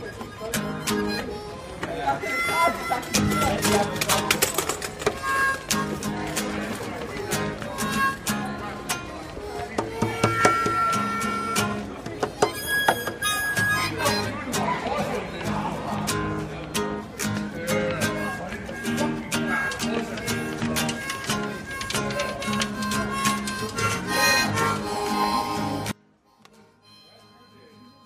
Thank you.